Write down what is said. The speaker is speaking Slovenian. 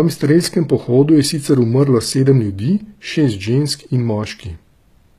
strelskem pohodu je sicer umrlo sedem ljudi, šest žensk in moški.